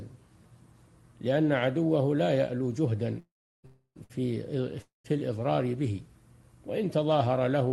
لأن عدوه لا يألو جهدا في في الإضرار به وإن تظاهر له